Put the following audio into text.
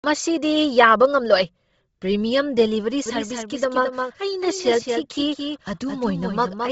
ꯃꯁꯤꯗꯤ ꯌꯥꯕ ꯉꯝꯂꯣꯏ! ꯄ꯭ꯔꯤꯃꯤꯌꯝ ꯗꯤꯂꯤꯚꯔꯤ ꯁꯔꯕꯤꯁꯀꯤꯗꯃꯛ ꯑꯩꯅ ꯁꯦꯜ ꯊꯤꯈꯤ, ꯑꯗꯨꯝ ꯑꯣꯏꯅꯃꯛ